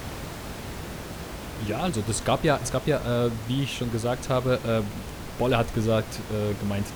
Ja, also das gab ja, es gab ja, äh, wie ich schon gesagt habe, äh, Bolle hat gesagt, äh, gemeint,